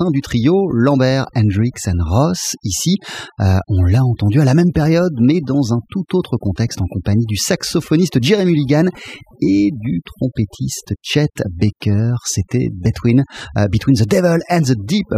du trio Lambert, Hendrix and Ross. Ici, euh, on l'a entendu à la même période, mais dans un tout autre contexte, en compagnie du saxophoniste Jeremy Mulligan et du trompettiste Chet Baker. C'était Between, euh, Between the Devil and the Deep